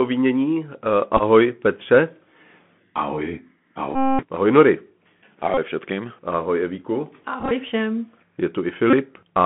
ovínění eh, ahoj Petře. Ahoj. Ahoj. Ahoj Nory. Ahoj všetkým. Ahoj Evíku. Ahoj všem. Je tu i Filip